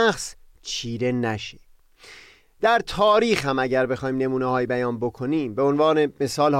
چیره نشه در تاریخ هم اگر بخوایم نمونه های بیان بکنیم به عنوان مثال